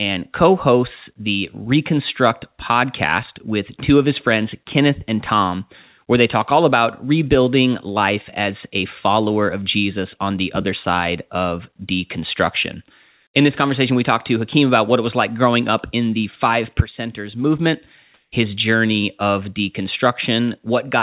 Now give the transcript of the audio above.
and co hosts the Reconstruct podcast with two of his friends, Kenneth and Tom, where they talk all about rebuilding life as a follower of Jesus on the other side of deconstruction. In this conversation, we talked to Hakeem about what it was like growing up in the five percenters movement, his journey of deconstruction, what got